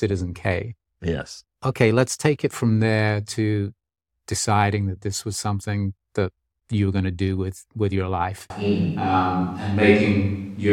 Citizen Kay. Yes. Okay, let's take it from there to deciding that this was something that you were going to do with with your life, mm. um, and making your